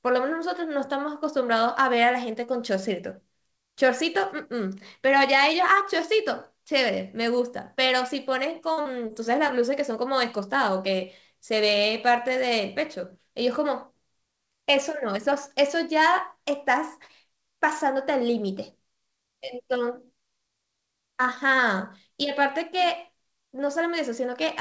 por lo menos nosotros no estamos acostumbrados a ver a la gente con chorcito. Chorcito, mm, mm. Pero ya ellos, ah, chorcito, chévere, me gusta. Pero si pones con, tú sabes, las blusas que son como descostado, que se ve parte del pecho, ellos como, eso no, eso, eso ya estás pasándote al límite. Entonces, Ajá, y aparte que, no solamente eso, sino que